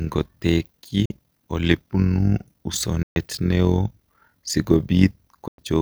Ingoteekyi ole bunu usoonet ne oo, si kobiit